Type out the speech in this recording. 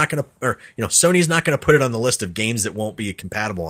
not going to, or, you know, Sony's not going to put it on the list of games that won't be compatible